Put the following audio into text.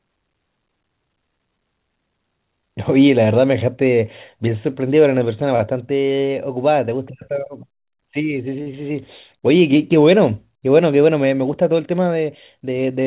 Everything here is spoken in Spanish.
Oye, la verdad me dejaste bien sorprendido, eres una persona bastante ocupada, ¿te gusta? estar- Sí, sí, sí, sí, sí. Oye, qué, qué bueno, qué bueno, qué bueno, me, me gusta todo el tema de, de,